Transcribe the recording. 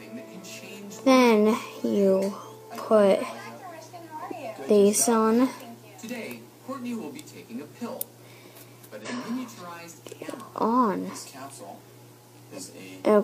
Then you put these on. Today, Courtney will be taking a pill. But god. On.